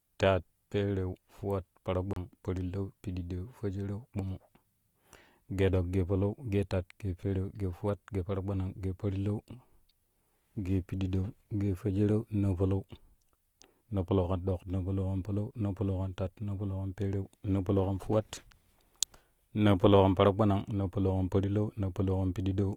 tat pereu fuwat paragbanang parlau pichidou fwejeru kpumu geeɗok geepalau geetat gee pereu geefuwat gee aragbanang geeparlau geepididou geefwejereu naapalay naaplalau kan dok, naapalau kan palau naa palau kan tat naa palau kan peereu, naa palau kan fuwat, naa palau kan paragbanang naa palau kan parlau naa palau kan pididou